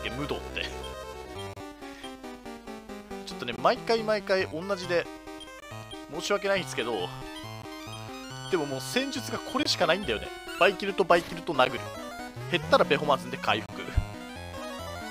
けムドってちょっとね毎回毎回同じで申し訳ないんですけどでももう戦術がこれしかないんだよね。バイキルとバイキルと殴る。減ったらベホマンズで回復。